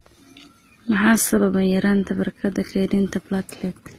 Maxaa sababa yaraanta barkada kaydinta platelet?